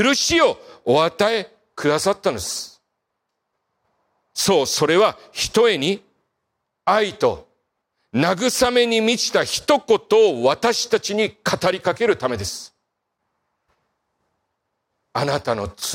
しをお与えくださったのです。そう、それはひとえに愛と慰めに満ちた一言を私たちに語りかけるためです。あなたの